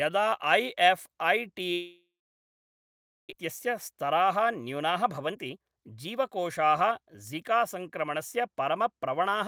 यदा I F I T इत्यस्य स्तराः न्यूनाः भवन्ति जीवकोशाः ज़िकासंक्रमणस्य परमप्रवणाः